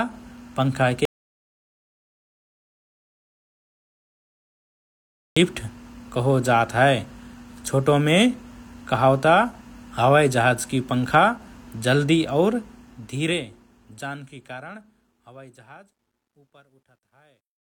पंखाके लिफ्ट कहो जात हए । छोटोमे कहाओ त हवाईजहाजकि पंखा जल्दि और धिरे जानकि कारण हवाईजहाज उपर उठत हए ।